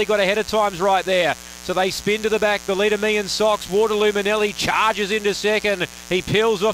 got ahead of times right there. So they spin to the back. The leader, me and socks. Waterloo Manelli charges into second. He peels off